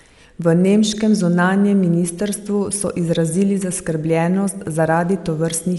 V nemškem zunanjem ministrstvu so izrazili zaskrbljenost zaradi tovrstnih